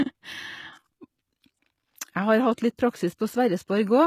Jeg har hatt litt praksis på Sverresborg óg.